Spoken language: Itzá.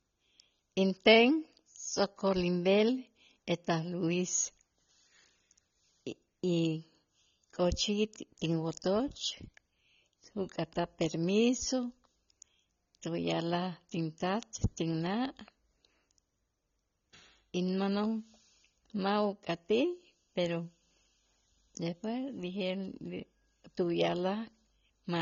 Inten tz'o'kol inb'el eta Luis y k'ochij tinwotoch uk'ataj permiso tuya'laj tintat, tinna' inmonon ma' uk'atij, pero despues dijieron de tuya'laj